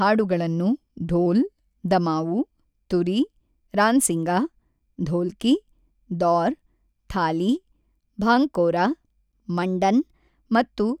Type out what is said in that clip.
ಹಾಡುಗಳನ್ನು ಢೋಲ್, ದಮಾವು, ತುರಿ, ರಾನ್ಸಿಂಗಾ, ಧೋಲ್ಕಿ, ದೌರ್, ಥಾಲಿ, ಭಾಂಕೋರಾ, ಮಂಡನ್ ಮತ್ತು